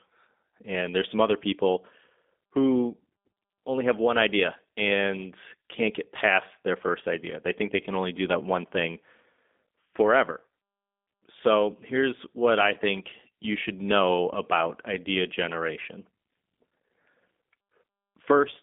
And there's some other people who only have one idea and can't get past their first idea. They think they can only do that one thing forever. So, here's what I think you should know about idea generation. First,